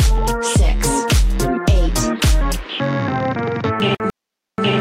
six, eight.